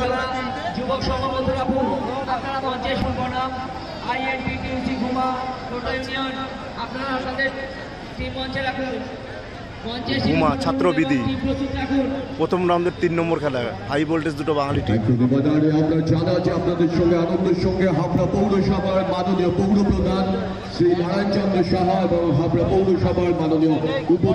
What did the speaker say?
খেলা যুবক আপনারা আপনাদের টিম মঞ্চে রাখুন ঘুমা ছাত্রবিধি প্রথম রাউন্ডের তিন নম্বর খেলা হাই ভোল্টেজ দুটো বাঙালি টিম আমরা জানা আপনাদের সঙ্গে আনন্দের সঙ্গে হাবড়া পৌরসভার মাননীয় পৌর প্রধান শ্রী নারায়ণচন্দ্র সাহা এবং হাবড়া পৌরসভার মাননীয় উপপৌর